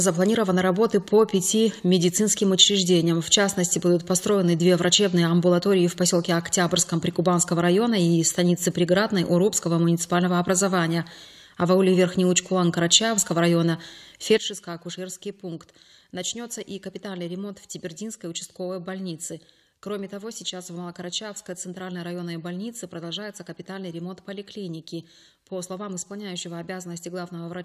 запланированы работы по пяти медицинским учреждениям. В частности, будут построены две врачебные амбулатории в поселке Октябрьском Прикубанского района и станице Приградной Урубского муниципального образования а в ауле Верхний Учкулан Карачаевского района фельдшерско-акушерский пункт. Начнется и капитальный ремонт в Тибердинской участковой больнице – Кроме того, сейчас в Малокарачавской центральной районной больнице продолжается капитальный ремонт поликлиники. По словам исполняющего обязанности главного